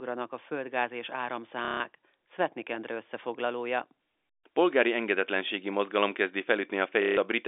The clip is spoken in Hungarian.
ugranak a földgáz és áramszámlák. Svetnik Endre összefoglalója polgári engedetlenségi mozgalom kezdi felütni a fejét a